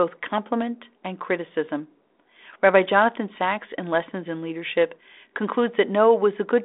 both compliment and criticism. Rabbi Jonathan Sacks in Lessons in Leadership concludes that Noah was a good